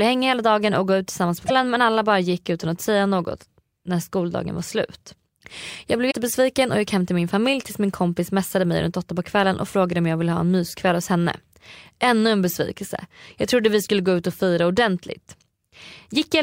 hänga hela dagen och gå ut tillsammans kvällen men alla bara gick utan att säga något när skoldagen var slut. Jag blev jättebesviken och gick hem till min familj tills min kompis messade mig runt åtta på kvällen och frågade om jag ville ha en myskväll hos henne. Ännu en besvikelse. Jag trodde vi skulle gå ut och fira ordentligt. Gick i